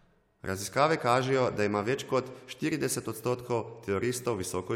Raziskave kažejo, da ima več kot štirideset odstotkov teroristov visoko